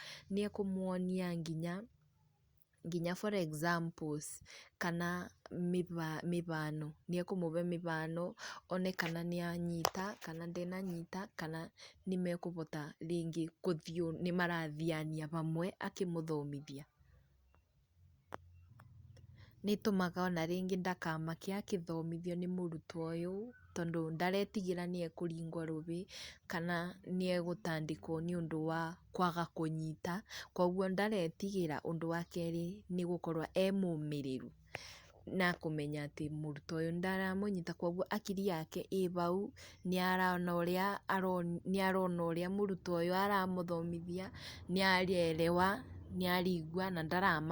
nĩ ekũmuonia nginya for examples kana mĩbano, nĩ ekũmũbe mĩbano, one kana nĩ anyita kana ndenanyita, kana nĩ mekubota rĩngĩ kũthiĩ ũũ nĩ marathiania bamwe akĩmũthomithia. Nĩ ĩtũmaga ona rĩngĩ ndakamake agĩthomithio nĩ mũrutwo ũyũ tondũ ndaretigĩra niekũringwo rũbĩ kana nĩ egũtandĩkwo nĩ ũndũ wa kwaga kũnyita, kuũguo ndaretigĩra. Ũndũ wa kerĩ nĩ gũkorwo e mũmĩrĩru na kũmenya atĩ mũrutwo ũyũ ndaramũnyita kuũguo akiri yake ĩ bau, nĩ arona ũrĩa mũrutwo ũyũ aramũthomthia nĩarerewa na arigua na ndaramaka.